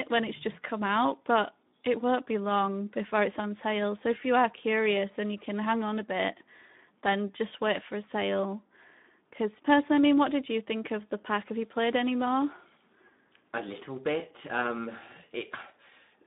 when it's just come out, but it won't be long before it's on sale. So if you are curious and you can hang on a bit, then just wait for a sale. Because personally, I mean, what did you think of the pack? Have you played any more? A little bit. Um, it,